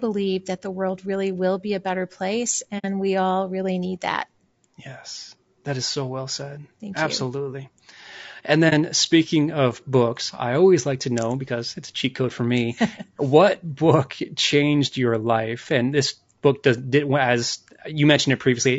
believe that the world really will be a better place and we all really need that. Yes, that is so well said. Thank Absolutely. You. And then speaking of books, I always like to know because it's a cheat code for me, what book changed your life? And this book does did as you mentioned it previously.